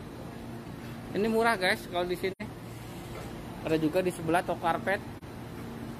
ini murah guys kalau di sini ada juga di sebelah toko karpet